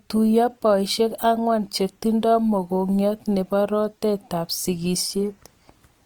boisyek angwan chetindoi mogongiat nebo roteet ab sigisyet